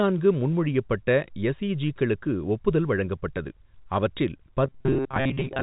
பதிநான்கு முன்மொழியப்பட்ட எஸ்இஜீக்களுக்கு ஒப்புதல் வழங்கப்பட்டது, அவற்றில் பத்து, ஐடி